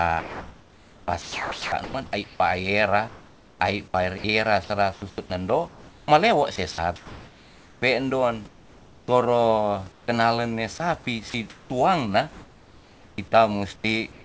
ta pasala salah man ai pairera-ai pairera sera susut nendo me'lewo se sapi pen'don toro kenalen ne sapi si tuang na kita musti